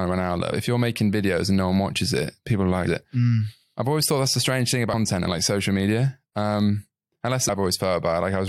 Ronaldo. But if you're making videos and no one watches it, people are like, it. Mm. I've always thought that's the strange thing about content and like social media. Um, unless I've always felt about it. Like I was